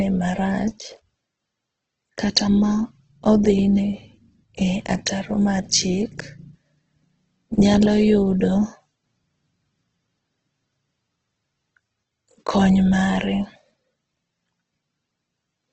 marach, kata ma odhine e ataro mar chik, nyalo yudo kony mare.